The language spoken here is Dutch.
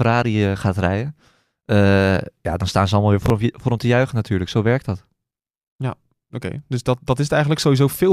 Ferrari eh, gaat rijden, ja, dan staan ze allemaal weer voor hem, voor te juichen natuurlijk. Zo werkt dat. Ja, Oké, dus dat, dat is het eigenlijk sowieso veel